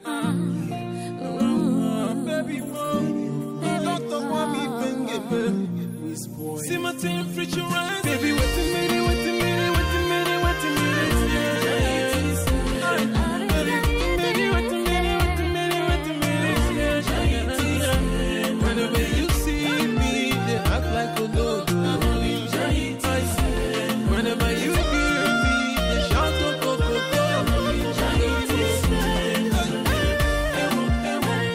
La Baby this See my temperature rise. Baby, wait a minute.